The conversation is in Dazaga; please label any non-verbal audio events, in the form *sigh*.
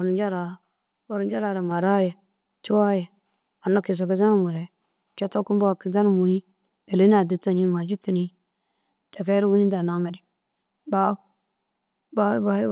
hurña ara mara ye cuwa ye ginna kizekizenumare cito kûmpa na kizenum mûyi gîleni addi tuni maji tuni ti kee wîni daha namare *hesitation* bahi bahi